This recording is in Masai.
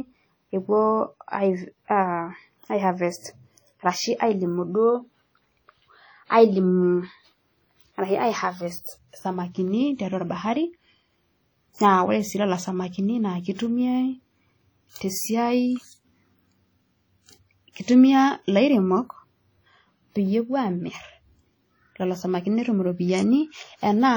epwo ai harvest ashu ailimu duo ailimu, ai harvest isamakini tiatwa orbahari, naa ore sii lelo samakini duo itumiai te siai, kitumia ilairemok peyie emirr lelo samakini iropiyiani enaa